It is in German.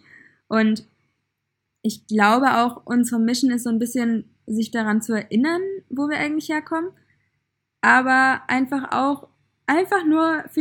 Und ich glaube auch, unsere Mission ist so ein bisschen, sich daran zu erinnern, wo wir eigentlich herkommen. Aber einfach auch, einfach nur für